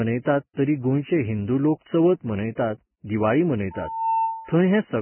मनयतात तरी गोंयचे हिंदू लोक चवथ मनयतात, दिवाळी मनयतात. थंय हे